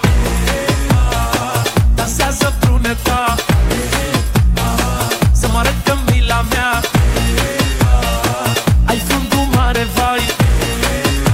Dansează bruneta Să mă arăt Camila mea Ai fundul mare, vai